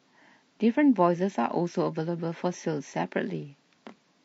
different voices are also available for sale separately